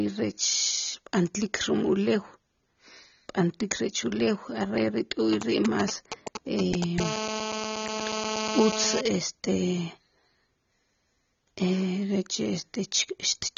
rech b'antlik rum ulew b'antlik rech ulew are' ri t'u'y ri mas utz este